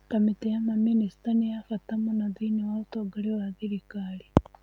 Kamĩtĩ ya mamĩnĩcita nĩ ya bata mũno thĩiniĩ wa ũtongoria wa thirĩkari.